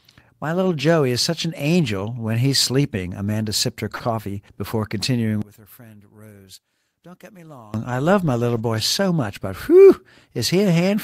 My little Joey is such an angel when he's sleeping. Amanda sipped her coffee before continuing with her friend Rose. Don't get me wrong, I love my little boy so much, but whew, is he a handful